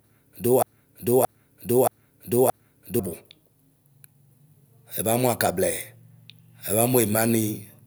ɛbanu akablɛ, ɛbamuema ni,